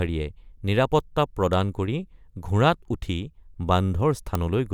বন্দুকধাৰীয়ে নিৰাপত্তা প্ৰদান কৰি ঘোঁৰাত উঠি বান্ধৰ স্থানলৈ